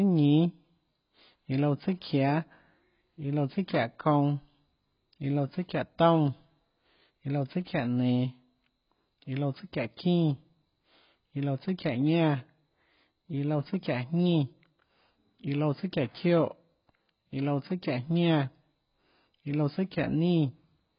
ñínâ iã loúã tsùà çiáâ, iã loúã tsùà çiáhå kounã, iã loúã tsùàçiáhå toúnâ, iã loúã tsùàçiáhå nen, iã loúã tsùà çiáhå çínã. iã loúã tsùà çiáhå ñánã. iã loúã tsùà çiáhå jñínã. iã loúã tsùà çiáhå çioè. iã loúã tsùà çiáhå jñánã, iã loúã tsùàçiáhå nínã.